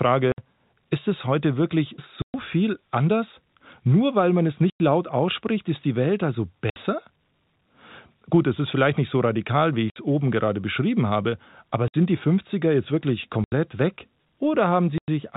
Frage, ist es heute wirklich so viel anders? Nur weil man es nicht laut ausspricht, ist die Welt also besser? Gut, es ist vielleicht nicht so radikal, wie ich es oben gerade beschrieben habe, aber sind die 50er jetzt wirklich komplett weg? Oder haben sie sich